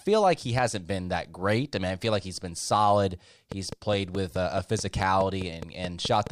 feel like he hasn't been that great. I mean, I feel like he's been solid. He's played with a, a physicality and, and shot the